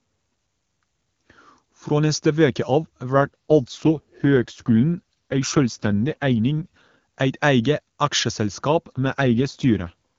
Frå neste veke av vert altså høgskulen ei sjølvstendig eining, eit eige aksjeselskap med eige styre.